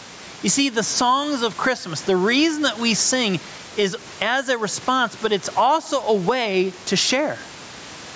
You see, the songs of Christmas, the reason that we sing is as a response, but it's also a way to share,